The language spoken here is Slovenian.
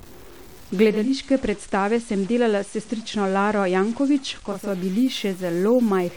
Gledališke predstave sem delala s sestrično Laro Jankovič, ko sva bili še zelo majhni.